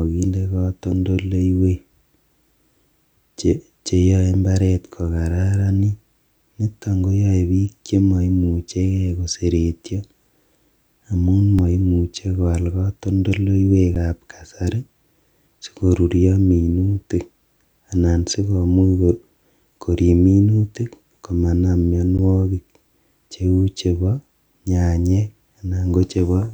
mokinde kototoleywek cheyoe mbaret kokararanit nito koyoe biik chemoimucheke koseretyo amun moimuche koal katoltoleywekab kasari sikorurio minutik anan sikomuch korib minutik komanam mionwokik cheu chepo nyanyek anan kochepo